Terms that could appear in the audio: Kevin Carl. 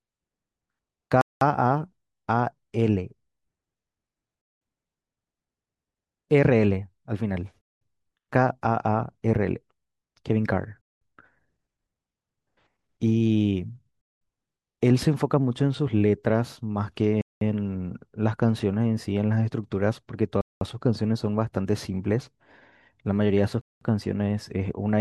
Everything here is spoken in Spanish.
K-A-A-L. R-L al final. K-A-A-R-L. Kevin Carr. Y él se enfoca mucho en sus letras más que en las canciones en sí, en las estructuras, porque todas sus canciones son bastante simples. La mayoría de sus canciones es una